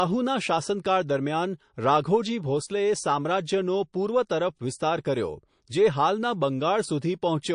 શાહુના શાસનકાળ દરમિયાન, રાઘોજી ભોસલેએ સામ્રાજ્યનો પૂર્વ તરફ વિસ્તાર કર્યો, જે હાલના બંગાળ સુધી પહોંચ્યો